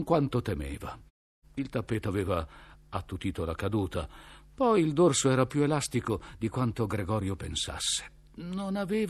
quanto temeva. Il tappeto aveva attutito la caduta, poi il dorso era più elastico di quanto Gregorio pensasse. Non aveva